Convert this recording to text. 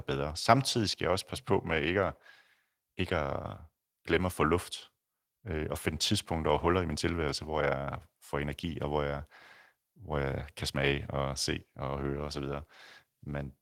bedre. Samtidig skal jeg også passe på med ikke at, ikke at glemme at få luft, øh, og finde tidspunkter og huller i min tilværelse, hvor jeg får energi, og hvor jeg, hvor jeg kan smage og se og høre osv. Og så men